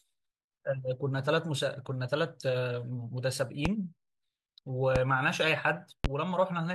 آه، كنا ثلاث مسا... كنا ثلاث متسابقين ومعناش اي حد ولما رحنا هناك